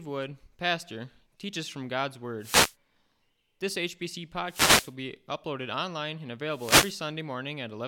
Wood, pastor, teaches from God's Word. This HBC podcast will be uploaded online and available every Sunday morning at 11